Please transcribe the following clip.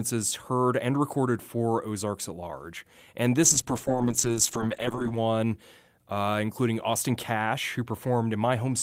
heard and recorded for Ozarks at Large. And this is performances from everyone. Uh, including Austin Cash, who performed in my home